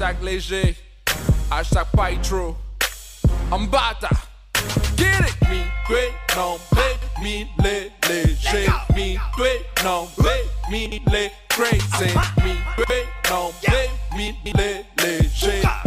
léger, hashtag fight true. I'm bata. Get it. Me Mi doué nombré, mi les léger. Mi doué nombré, me. les crazy. me Mi doué nombré, mi les léger.